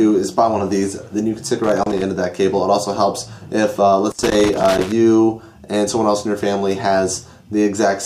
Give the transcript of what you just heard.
do is buy one of these. Then you can stick it right on the end of that cable. It also helps if, uh, let's say, uh, you and someone else in your family has the exact